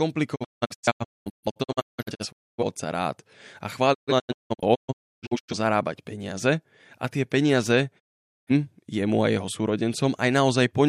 komplikovaným vzťahom mal Tomáš Baťa svojho otca rád a chválil na ňom to, že ho naučil zarábať peniaze a tie peniaze im, jemu a jeho súrodencom aj naozaj